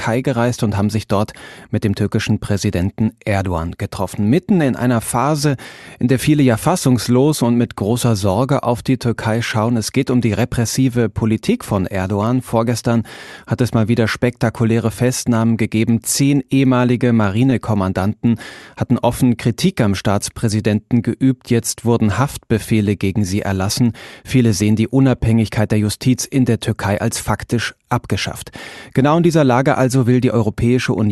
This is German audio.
gereist und haben sich dort mit dem türkischen Präsidenten Erdogan getroffen. Mitten in einer Phase, in der viele ja fassungslos und mit großer Sorge auf die Türkei schauen. Es geht um die repressive Politik von Erdogan. Vorgestern hat es mal wieder spektakuläre Festnahmen gegeben. Zehn ehemalige Marinekommandanten hatten offen Kritik am Staatspräsidenten geübt. Jetzt wurden Haftbefehle gegen sie erlassen. Viele sehen die Unabhängigkeit der Justiz in der Türkei als faktisch abgeschafft. Genau in dieser Lage also will die Europäische